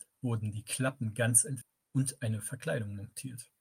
wurden die Klappen ganz entfernt und eine Verkleidung montiert.